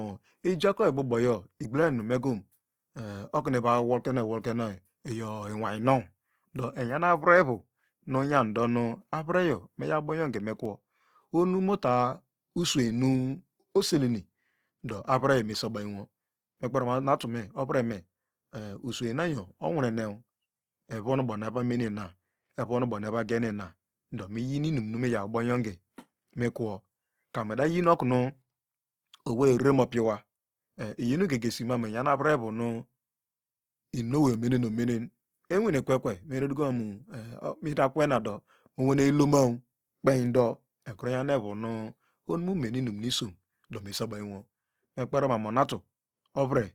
ijakoyi ububoyo iglamnume kom do ekun eva wolkenoyi wolkenoyi iyo inwannow do enyam arevu nu nyondonu arrego meyaw ubongonge mekwo ohonu uta nu sweinu oselena do avreyo me sabanywo ekperinenimanu enatu ovreme usweynayo onwunerine evon ubona evamene ina evonu bona evogenina do miyinu yaw ubongonge mikwo ka eda yinokru owey orere mopiwa iyi nigegesi manu enuyan arrrvu nu inu owey ornenen omene enwane kwekwe me duka manu ehmita kwena do onwene iloma kpey ndo ekru nyame nu ohonu mumene inum nu isom do me sabongwo